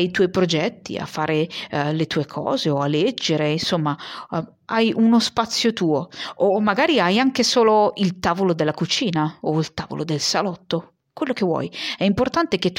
i tuoi progetti, a fare eh, le tue cose o a leggere, insomma, eh, hai uno spazio tuo o magari hai anche solo il tavolo della cucina o il tavolo del salotto quello che vuoi. È importante che tu